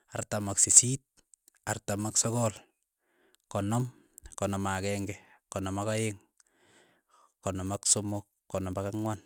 artam ak sisiit, artam ak sogol. konom, konom akeng'e, konom ak aeng', konom ak somok, konom ak ang'wan.